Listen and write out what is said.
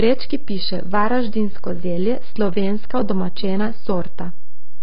vrečki piše varaždinsko zelje, slovenska udomačena sorta ...